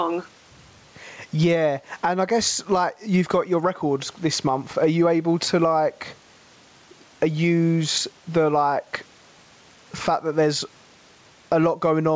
along. Yeah, and I guess like you've got your records this month. Are you able to like uh, use the like fact that there's a lot going on,